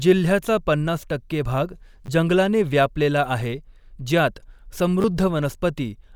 जिल्ह्याचा पन्नास टक्के भाग जंगलाने व्यापलेला आहे, ज्यात समृद्ध वनस्पती